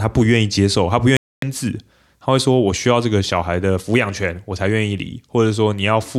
他不愿意接受，他不愿签字，他会说：“我需要这个小孩的抚养权，我才愿意离。”或者说：“你要